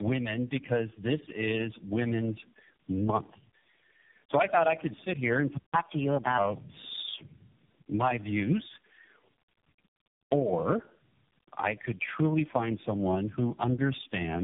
women because this is Women's Month. So I thought I could sit here and talk to you about my views, or I could truly find someone who understands